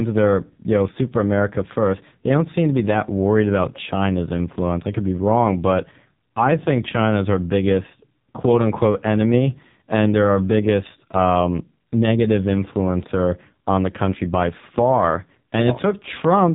that they're, you know, super America first, they don't seem to be that worried about China's influence. I could be wrong, but I think China's our biggest quote unquote enemy, and they're our biggest um, negative influencer on the country by far. And it took Trump